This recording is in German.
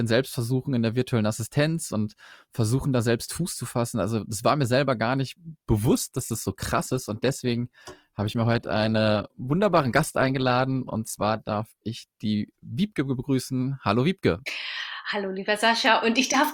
selbst versuchen in der virtuellen Assistenz und versuchen da selbst Fuß zu fassen. Also das war mir selber gar nicht bewusst, dass das so krass ist und deswegen habe ich mir heute einen wunderbaren Gast eingeladen und zwar darf ich die Wiebke begrüßen. Hallo Wiebke. Hallo lieber Sascha und ich darf